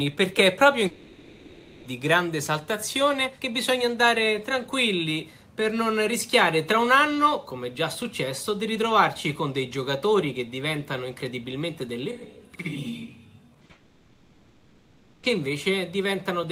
perché è proprio in di grande esaltazione che bisogna andare tranquilli per non rischiare tra un anno, come già successo, di ritrovarci con dei giocatori che diventano incredibilmente delle pipe che invece diventano